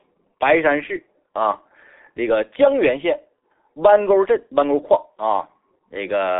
白山市啊，那个江源县湾沟镇湾沟矿啊，那个